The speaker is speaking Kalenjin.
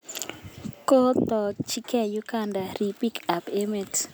Kotakchikei Uganda ripik ap emet